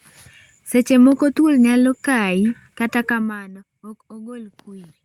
Seche moko thuol nyalo kai kata kamano ok ogol kwiri.